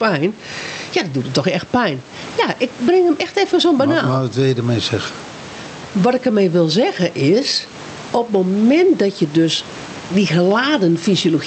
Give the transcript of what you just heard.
pijn, ja, dat doet het toch echt pijn. Ja, ik breng hem echt even zo'n banaan. wat wil je ermee zeggen? Wat ik ermee wil zeggen is, op het moment dat je dus die geladen fysiologie